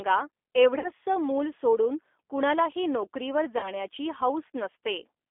एवढस मुल सोडून कुणालाही नोकरीवर जाण्याची हौस नसते.